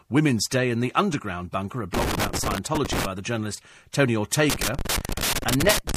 Women's Day in the Underground Bunker, a blog about Scientology by the journalist Tony Ortega, Annette